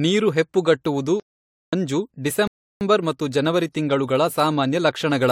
ನೀರು ಹೆಪ್ಪುಗಟ್ಟುವುದು ಮಂಜು ಡಿಸೆಂಬರ್ ಮತ್ತು ಜನವರಿ ತಿಂಗಳುಗಳ ಸಾಮಾನ್ಯ ಲಕ್ಷಣಗಳಾಗಿವೆ.